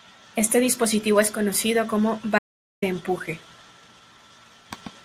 Este dispositivo es conocido como "barra empuje".